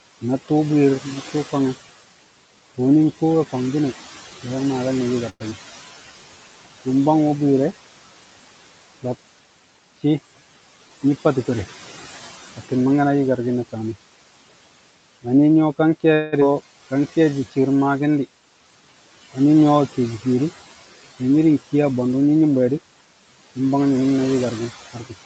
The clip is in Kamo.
na tṵṵ bwi̱i̱r na tṵṵ kwangẹ. Tṵṵ nƴi̱ nkuwowe kwangshi̱n e̱, be̱e̱ yang maake̱l nye̱ yi̱karki̱n. Tṵṵ mbwang bwi̱i̱r e̱, lo̱b so̱ nyi̱ fati̱ fere. Atti̱n mangkẹ na yi̱karki̱n a sang ne̱ nye̱. Na nyi̱ nyu̱wo̱ ka nkan ke̱e̱di̱ ko̱, ka nke̱e̱shi̱ shi̱i̱r maaki̱n di̱, na nyi̱ nyu̱wo̱ a ke̱e̱shi̱ fiye di̱, na nyi̱ nkiye a bwẹndu̱ yi̱ nyi̱m bu̱ e̱ di̱, dɪ mbwang nyi̱nu̱m na yi̱karki̱n karci̱b.